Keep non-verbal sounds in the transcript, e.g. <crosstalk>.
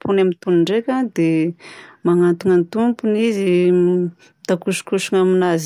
amin'ny tompony ndraika dia <hesitation> magnantona ny tompony izy m <hesitation> mitakosokosona aminazy